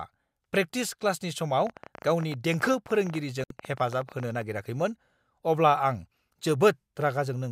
practice क्लासनि समाव गावनि देंखो फोरोंगिरिजों हेफाजाब होनो नागिराखैमोन, अब्ला आं जोबोद रागां जोंनो